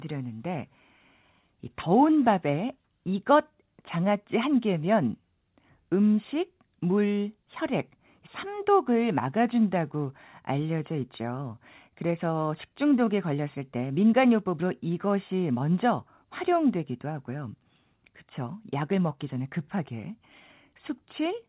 말씀드렸는데 이 더운 밥에 이것 장아찌 한 개면 음식, 물, 혈액 삼독을 막아준다고 알려져 있죠. 그래서 식중독에 걸렸을 때 민간요법으로 이것이 먼저 활용되기도 하고요. 그쵸? 약을 먹기 전에 급하게 숙취,